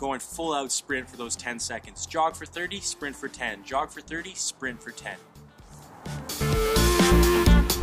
going full out sprint for those 10 seconds. Jog for 30, sprint for 10. Jog for 30, sprint for 10.